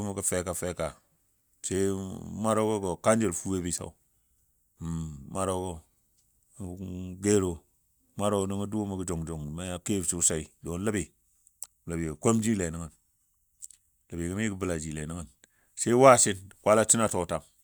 gɔ feka sai n mwarogɔ go kanjəl fubebi so mwarogɔ gero. Mwarogɔ nəngɔ dʊʊmɔ gə jʊng jʊng me kebɔ sosai don ləbɨ, ləbɨgo komjile nəngən ləbɨgɔ migə bəla jile nəngən sai wasin kwala tino tɔtwam.